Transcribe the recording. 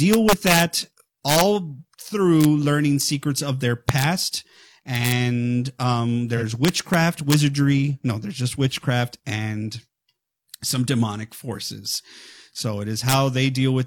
deal with that all through learning secrets of their past and um, there's witchcraft wizardry no there's just witchcraft and some demonic forces so it is how they deal with